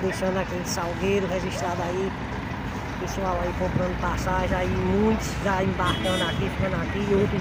deixando aqui em Salgueiro, registrado aí. Pessoal aí comprando passagem, aí muitos já embarcando aqui, ficando aqui, outros